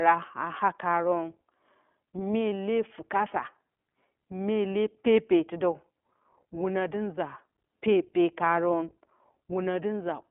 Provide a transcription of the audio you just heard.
a hakaron mye le fukasa mye le pepetɨdəw wuna ndu nza pepe karon wuna nduza